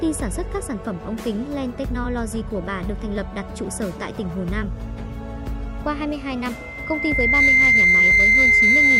ty sản xuất các sản phẩm ống kính Lens Technology của bà được thành lập đặt trụ sở tại tỉnh Hồ Nam. Qua 22 năm, công ty với 32 nhà máy với hơn 90.000